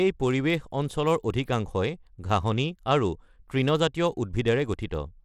এই পৰিৱেশ অঞ্চলৰ অধিকাংশই ঘাঁহনি আৰু তৃণজাতীয় উদ্ভিদেৰে গঠিত।